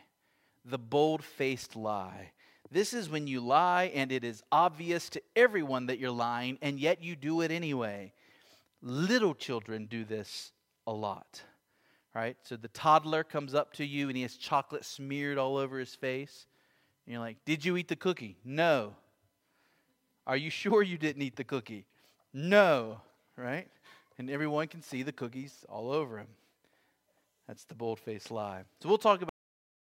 The bold faced lie. This is when you lie and it is obvious to everyone that you're lying, and yet you do it anyway. Little children do this a lot, right? So the toddler comes up to you and he has chocolate smeared all over his face. And you're like, Did you eat the cookie? No. Are you sure you didn't eat the cookie? No. Right? And everyone can see the cookies all over him. That's the bold faced lie. So we'll talk about on,